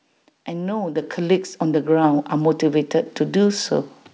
I know the colleagues on the ground are motivated to do so